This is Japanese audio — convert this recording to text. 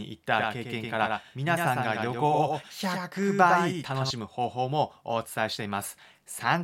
に行った経験から皆さんが旅行を100倍楽しむ方法もお伝えしています参